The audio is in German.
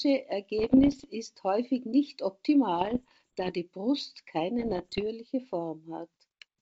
Ergebnis ist häufig nicht optimal, da die Brust keine natürliche Form hat.